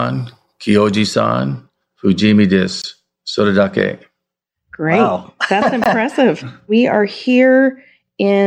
san, Kyoji san, Fujimi des, Sorodake. Great. Wow. That's impressive. We are here